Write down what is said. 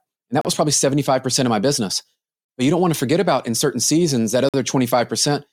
And that was probably 75% of my business. But you don't want to forget about in certain seasons, that other 25%,